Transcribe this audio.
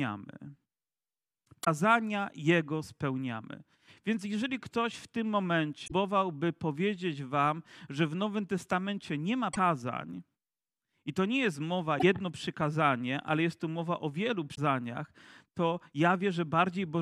przykazania Jego spełniamy. Więc jeżeli ktoś w tym momencie próbowałby powiedzieć wam, że w Nowym Testamencie nie ma przykazań, i to nie jest mowa jedno przykazanie, ale jest tu mowa o wielu przykazaniach, to ja wierzę bardziej